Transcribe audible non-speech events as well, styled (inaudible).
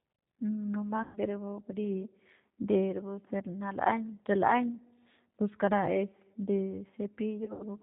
Munumang de rapu kari de rapu se nal'aiñ ral'aiñ pus kara es de cepillo (noise) rapu